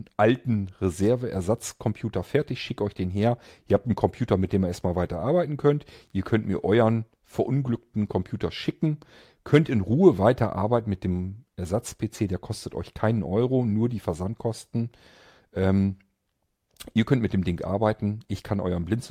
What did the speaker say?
alten reserve Reserveersatzcomputer fertig, schicke euch den her. Ihr habt einen Computer, mit dem ihr erstmal weiter arbeiten könnt. Ihr könnt mir euren verunglückten Computer schicken, könnt in Ruhe weiterarbeiten mit dem Ersatz-PC, der kostet euch keinen Euro, nur die Versandkosten. Ähm, Ihr könnt mit dem Ding arbeiten. Ich kann euren